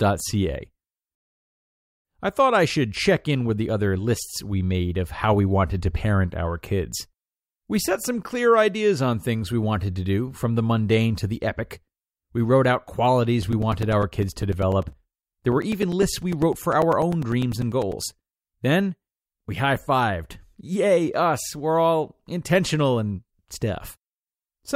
I thought I should check in with the other lists we made of how we wanted to parent our kids. We set some clear ideas on things we wanted to do, from the mundane to the epic. We wrote out qualities we wanted our kids to develop. There were even lists we wrote for our own dreams and goals. Then we high fived. Yay, us, we're all intentional and stuff.